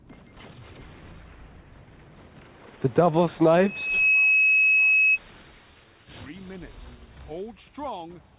The double snipes. The spark has arrived. Three minutes. Hold strong,